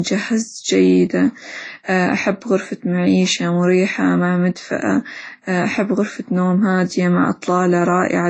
مجهز جيدًا، أحب غرفة معيشة مريحة مع مدفأة، أحب غرفة نوم هادية مع إطلالة رائعة